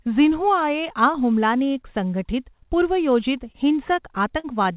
ઝિન્હુઆએ આ હુમલાને એક સંગઠિત, પૂર્વયોજિત હિંસક આતંકવાદી